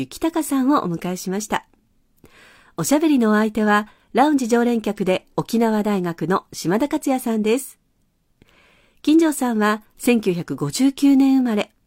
幸隆さんをお迎えしましたおしゃべりのお相手はラウンジ常連客で沖縄大学の島田克也さんです金城さんは1959年生まれ